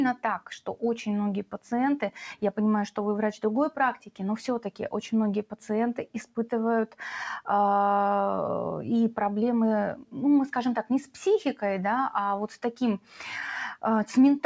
так, что очень многие пациенты, я понимаю, что вы врач другой практики, но все-таки очень многие пациенты испытывают э, и проблемы, ну, мы скажем так, не с психикой, да, а вот с таким Э, с, мента,